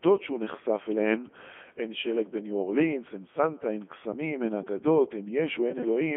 שהוא נחשף אליהן, אין שלג בניו אורלינס, אין סנטה, אין קסמים, אין אגדות, אין ישו, אין אלוהים,